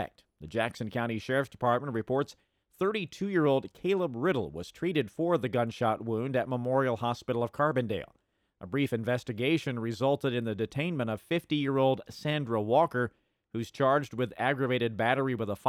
The Jackson County Sheriff's Department reports 32 year old Caleb Riddle was treated for the gunshot wound at Memorial Hospital of Carbondale. A brief investigation resulted in the detainment of 50 year old Sandra Walker, who's charged with aggravated battery with a